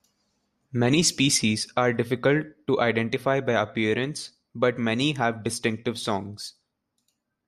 Many species are difficult to identify by appearance, but many have distinctive songs.